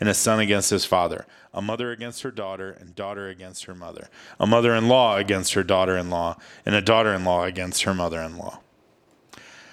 and a son against his father. A mother against her daughter, and daughter against her mother. A mother in law against her daughter in law, and a daughter in law against her mother in law.